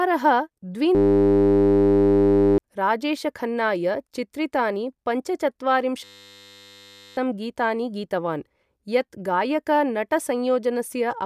द्विनवतिः राजेशखन्नाय चित्रितानि पञ्चचत्वारिंशदधिक द्विशतं गीतानि गीतवान्, यत् गायक नट संयोजनस्य